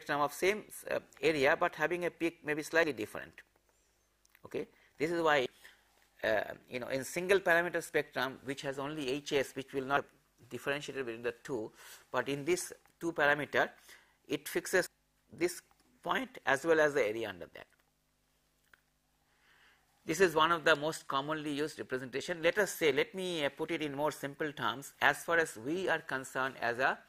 of same uh, area but having a peak may be slightly different. Okay. This is why uh, you know in single parameter spectrum which has only HS which will not have differentiated between the two, but in this two parameter it fixes this point as well as the area under that. This is one of the most commonly used representation. Let us say, let me uh, put it in more simple terms. As far as we are concerned as a